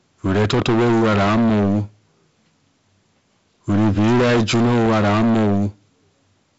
ora ethoto bhe ara a humo,